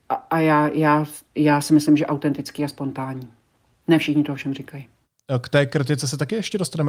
A, a já, já, já si myslím, že autentický a spontánní. Ne všichni to všem říkají. Eh, k té kritice se taky ještě dostaneme,